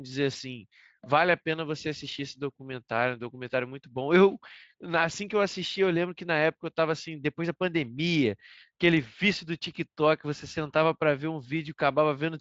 dizer assim. Vale a pena você assistir esse documentário, um documentário muito bom. Eu, na- assim que eu assisti, eu lembro que na época eu tava assim, depois da pandemia, aquele vício do TikTok, você sentava para ver um vídeo, e acabava vendo